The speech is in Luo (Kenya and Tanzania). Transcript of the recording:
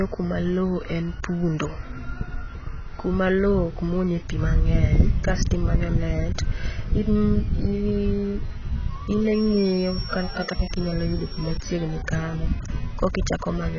kuma loo en pundho, kuma loo ok muonye pii mangeny kasto imanyo net, ingiyo kata kaka inyalo yudo pii machiegni kanyo korka ichako manyo